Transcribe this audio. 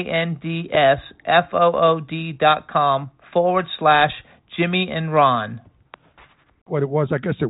N D S F O O D dot com forward slash Jimmy and Ron. What it was, I guess it